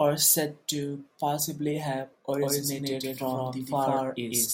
are said to possibly have originated from the Far East.